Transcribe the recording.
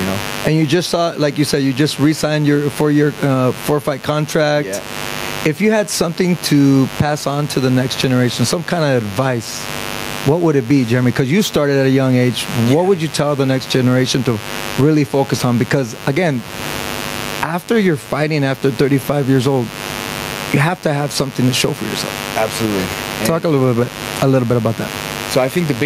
you know. And you just saw, like you said, you just re-signed your four year uh, four fight contract. Yeah. If you had something to pass on to the next generation, some kind of advice, what would it be, Jeremy? Because you started at a young age. Yeah. What would you tell the next generation to really focus on? Because again, after you're fighting after 35 years old, you have to have something to show for yourself. Absolutely. And Talk a little bit, a little bit about that. So I think the